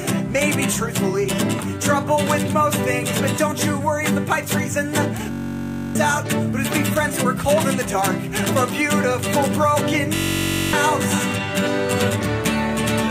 maybe truthfully, trouble with most things. But don't you worry if the pipes freeze and the out. But will big friends who are cold in the dark for a beautiful, broken house.